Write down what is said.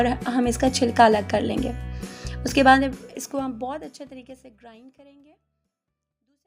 हम इसका छिलका अलग कर लेंगे उसके बाद इसको हम बहुत अच्छे तरीके से ग्राइंड करेंगे दूसरे